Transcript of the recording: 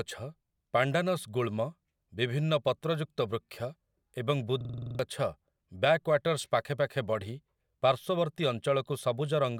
ଗଛ, ପାଣ୍ଡାନସ ଗୁଳ୍ମ, ବିଭିନ୍ନ ପତ୍ରଯୁକ୍ତ ବୃକ୍ଷ, ଏବଂ ବୁଦାଳିଆ ଗଛ ବ୍ୟାକ୍‌ୱାଟର୍ସ୍‌ ପାଖେପାଖେ ବଢ଼ି ପାର୍ଶ୍ୱବର୍ତ୍ତୀ ଅଞ୍ଚଳକୁ ସବୁଜ ରଙ୍ଗ